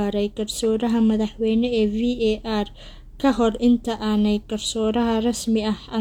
baaray garsooraha madaxweyne ee VAR ka hor inta aanay garsooraha rasmi ah